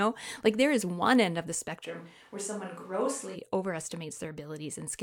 know? Like there is one end of the spectrum where someone grossly overestimates their abilities and